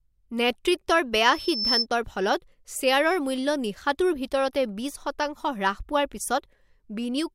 নেতৃত্বৰ বেয়া সিদ্ধান্তৰ ফলত শ্বেয়াৰৰ মূল্য নিশাটোৰ ভিতৰতে বিছ শতাংশ হ্ৰাস পোৱাৰ পিছত